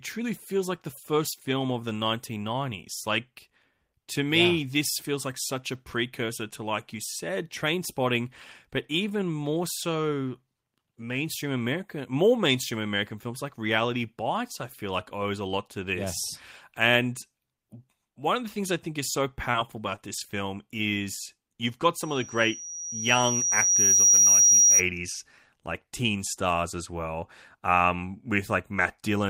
truly feels like the first film of the 1990s. Like, to me, yeah. this feels like such a precursor to, like you said, train spotting, but even more so mainstream American, more mainstream American films like Reality Bites, I feel like owes a lot to this. Yes. And one of the things I think is so powerful about this film is you've got some of the great young actors of the 1980s like teen stars as well, um, with like Matt Dillon,